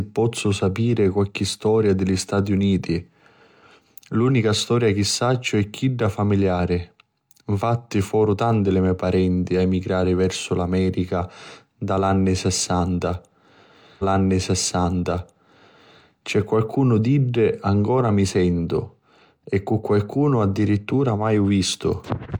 pozzu sapiri qualchi storia di li Stati Uniti. L'unica storia chi sacciu è chidda familiari: nfatti foru tanti li mei parenti a emigrari versu l'America nta l'anni sessanta. Cu qualcunu d'iddi ancora mi sentu e cu qualcunu addirittura m'haiu vistu.